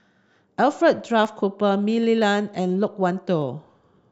Alfred Duff Cooper Mah Li Lian and Loke Wan Tho